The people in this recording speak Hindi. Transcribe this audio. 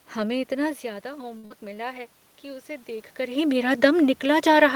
हमें इतना ज़्यादा होमवर्क मिला है कि उसे देख कर ही मेरा दम निकला जा रहा